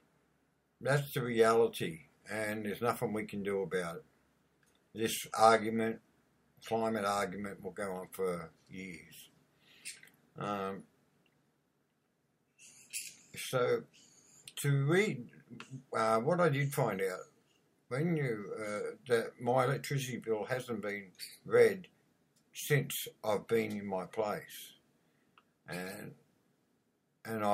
that's the reality, and there's nothing we can do about it. This argument, climate argument, will go on for years. Um, so, to read uh, what I did find out, when you uh, that my electricity bill hasn't been read since I've been in my place, and and